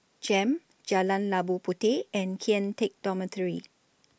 Jem Jalan Labu Puteh and Kian Teck Dormitory